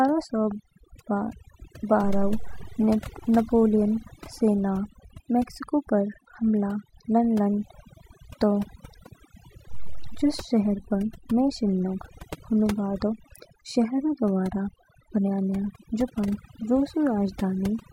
अट्ठारह सौ बारहऊ, नेपोलियनऊ सेना मॉस्को पर हमला लानलान तो जूसशहर पंग मेंशेनोग। हुनू बादओ, शहरऊ दोबारा बनयाया जू पंग रूसऊ राजधानी